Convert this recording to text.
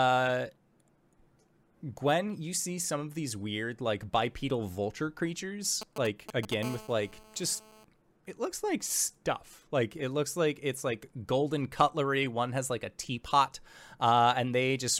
uh, Gwen, you see some of these weird, like, bipedal vulture creatures, like, again, with, like, just it looks like stuff. Like it looks like it's like golden cutlery. One has like a teapot, uh, and they just